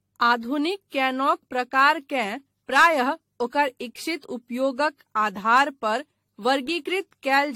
आधुनिक कैनोक प्रकारकेँ प्रायः ओकर इच्छित उपयोगक आधार पर वर्गीकृत कयल